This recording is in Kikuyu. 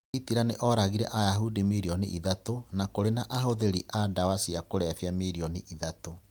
"Hitler nĩ oragire Ayahudi milioni ithatũ... na kũrĩ na abuthiri a ndawa cia kũrebia milioni ithatũ.